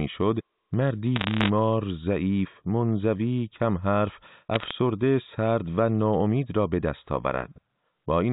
میشد مردی بیمار، ضعیف، منزوی، کم حرف، افسرده، سرد و ناامید را به دست آورد. با این